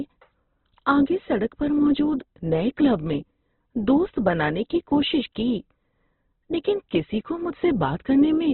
آگے سڑک پر موجود نئے کلب میں دوست بنانے کی کوشش کی، لیکن کسی کو مجھ سے بات کرنے میں